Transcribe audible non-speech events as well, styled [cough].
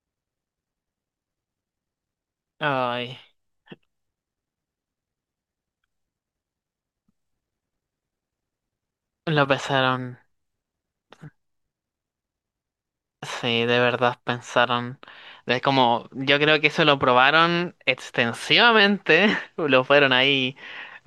Ay, lo pensaron. Sí, de verdad pensaron. Es como, yo creo que eso lo probaron extensivamente. [laughs] Lo fueron ahí